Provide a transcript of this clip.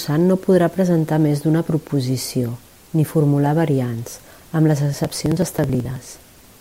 no podrà presentar més d'una proposició, ni formular variants, amb les excepcions establides.